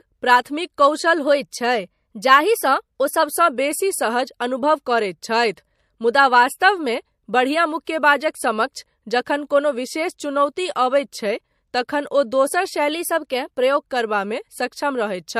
प्राथमिक कौशल होइत छै जाहिसँ ओ सबसँ बेसी सहज अनुभव करैत छथि मुदा वास्तवमे बढ़िया मुक्केबाजक समक्ष जखन कोनो विशेष चुनौती अबैत छै तखन ओ दोसर शैलीसबकेँ प्रयोग करबामे सक्षम रहैत